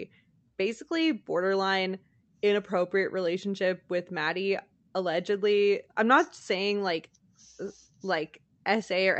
basically borderline inappropriate relationship with Maddie allegedly. I'm not saying like uh, like essay or